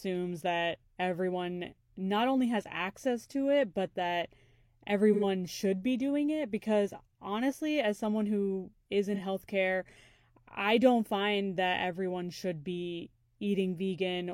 assumes that everyone not only has access to it, but that everyone should be doing it because honestly, as someone who is in healthcare, I don't find that everyone should be eating vegan